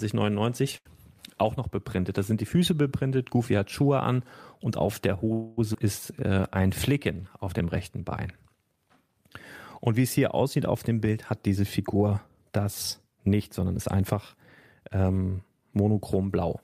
329,99 auch noch beprintet. Da sind die Füße beprintet, Goofy hat Schuhe an und auf der Hose ist äh, ein Flicken auf dem rechten Bein. Und wie es hier aussieht auf dem Bild, hat diese Figur das nicht, sondern ist einfach ähm, monochrom blau.